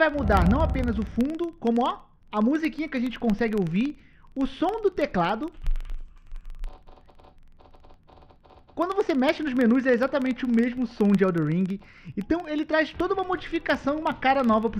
vai mudar não apenas o fundo, como ó, a musiquinha que a gente consegue ouvir, o som do teclado, quando você mexe nos menus é exatamente o mesmo som de Elden Ring, então ele traz toda uma modificação, uma cara nova para o